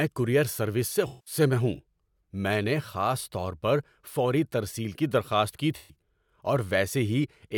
Courier service سے غصے میں ہوں۔ میں نے خاص طور پر فوری ترسیل کی درخواست کی اور ویسے ہی